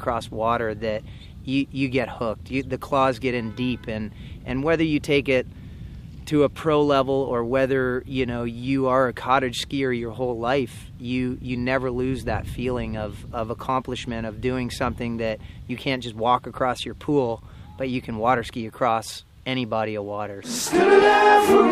across water that you, you get hooked. You, the claws get in deep and, and whether you take it to a pro level or whether you know you are a cottage skier your whole life you you never lose that feeling of of accomplishment of doing something that you can't just walk across your pool but you can water ski across any body of water